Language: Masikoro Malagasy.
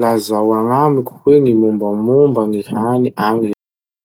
Lazao agnamiko hoe gny mombamomba gny hany agny